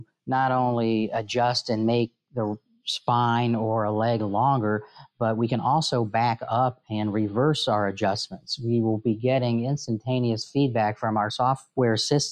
not only adjust and make the spine or a leg longer, but we can also back up and reverse our adjustments. We will be getting instantaneous feedback from our software system,